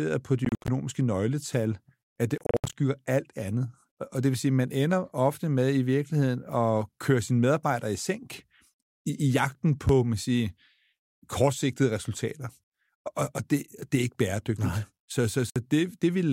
på de økonomiske nøgletal, at det overskygger alt andet. Og det vil sige, at man ender ofte med i virkeligheden at køre sine medarbejdere i sænk i, i jagten på, man siger, kortsigtede resultater. Og, og det, det er ikke bæredygtigt. Nej. Så, så, så det, det, vi